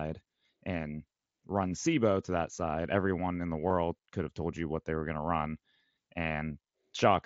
and run C'Bo to that side. Everyone in the world could have told you what they were going to run. And shocker,